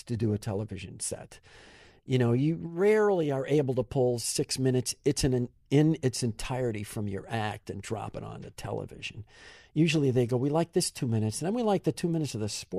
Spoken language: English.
to do a television set you know you rarely are able to pull six minutes it's in, an, in its entirety from your act and drop it onto television usually they go we like this two minutes and then we like the two minutes of the sports